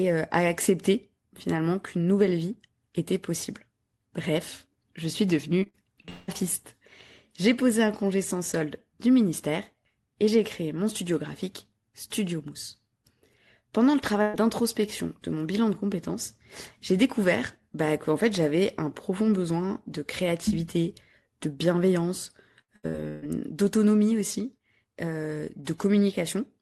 et euh, à accepter finalement qu'une nouvelle vie était possible. Bref, je suis devenue graphiste. J'ai posé un congé sans solde du ministère et j'ai créé mon studio graphique Studio Mousse. Pendant le travail d'introspection de mon bilan de compétences, j'ai découvert bah, qu'en fait j'avais un profond besoin de créativité, de bienveillance, euh, d'autonomie aussi, euh, de communication,